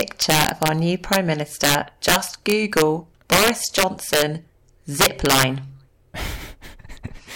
picture of our new prime minister. Just Google Boris Johnson zip line.